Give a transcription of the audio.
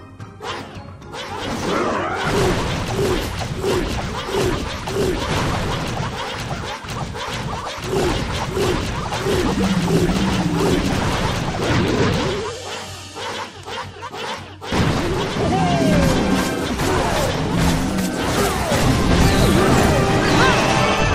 悔しい